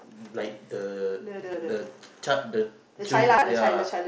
like the the chart the chil~ ya